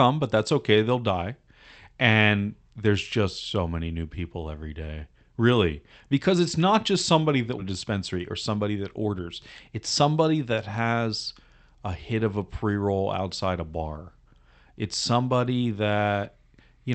come, but that's okay. They'll die. And there's just so many new people every day, really, because it's not just somebody that a dispensary or somebody that orders, it's somebody that has a hit of a pre roll outside a bar. It's somebody that you